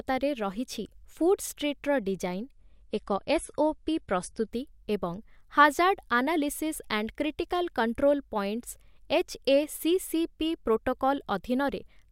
ରହିଛି ଫୁଡ୍ ଷ୍ଟ୍ରିଟ୍‌ର ଡିଜାଇନ୍, ଏକ ଏସ୍‌.ଓ.ପି. ପ୍ରସ୍ତୁତି ଏବଂ hazard analysis and critical control points H A C C P. Protocol ଅଧୀନରେ